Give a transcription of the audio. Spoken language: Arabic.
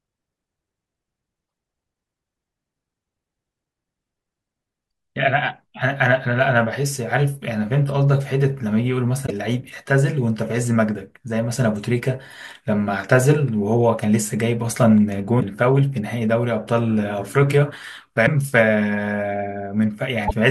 يعني انا انا انا انا لا انا بحس عارف انا فهمت قصدك في حته لما يجي يقولوا مثلا للعيب اعتزل وانت في عز مجدك زي مثلا ابو تريكه لما اعتزل وهو كان لسه جايب اصلا جون من فاول في نهائي دوري ابطال افريقيا فاهم ف من ف... يعني في